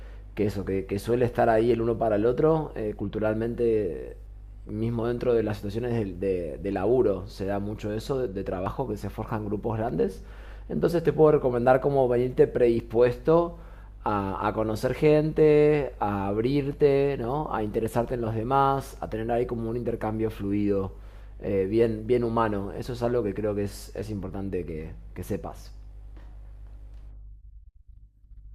que eso, que, que suele estar ahí el uno para el otro, eh, culturalmente, mismo dentro de las situaciones de, de- de laburo, se da mucho eso, de, de trabajo, que se forjan grupos grandes. Entonces te puedo recomendar como venirte predispuesto a, a conocer gente, a abrirte, ¿no? A interesarte en los demás, a tener ahí como un intercambio fluido, eh, bien, bien humano. Eso es algo que creo que es, es importante que, que sepas.